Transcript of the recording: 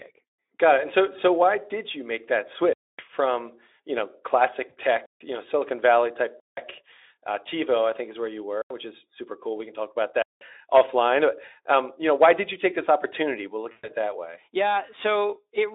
gig. Got it. And so, so why did you make that switch from you know classic tech, you know Silicon Valley type tech? Uh, TiVo, I think, is where you were, which is super cool. We can talk about that offline. But, um, you know, why did you take this opportunity? We'll look that way. Yeah. So it